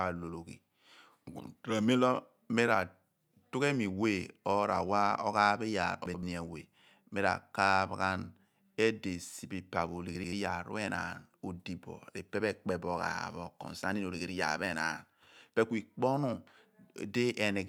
ologhi ku torobo amem lo mi ra atughu emi we or r´awa oghaaph iyaar obem awe mi ra kaaph ghan edo esi pho ipa pho olegheri iyaar pho enaan odi bo r´ipe pho ikpe oghaaph bo concerning ologheri pho enaan ipe pho ku ikpo ohi di enighe